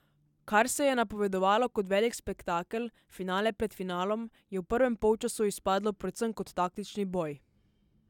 Kar se je napovedovalo kot velik spektakel, finale pred finalom, je v prvem polčasu izpadlo predvsem kot taktični boj.